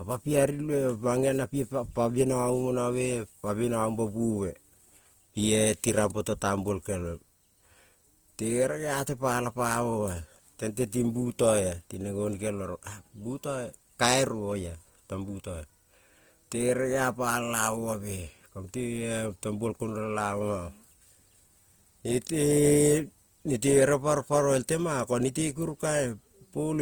Opai pia rolve mang-geong pi pa pa binavu moname pa benavumba buove, tie tirang poto tambuol kelve mute gere gea te pala pamo oma-a tente ting butoi-a tineng gonikelmo rong kairo oia tong butoi-a mute, gere gea pala lamo oma mea ko mute-e tong buol kondola lamo oma-a, nete ere paro paro el tema ko nete kurung kae poloi